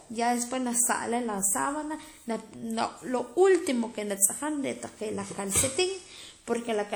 y después na sa'laa la sabana lo último que natz'ajaam re' la calcetin porque la